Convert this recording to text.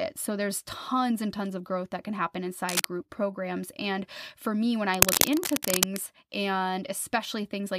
it. So there's tons tons and tons of growth that can happen inside group programs. And for me, when I look into things, and especially things like